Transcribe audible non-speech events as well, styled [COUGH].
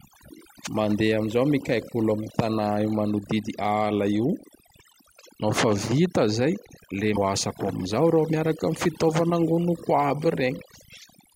[NOISE] mandeha am zoa mikaiky olo am tana io manididy ala io. [NOISE] Nao fa vita zay, le asako amizay raho miaraky am fitaova nangonoko aby regny. [NOISE]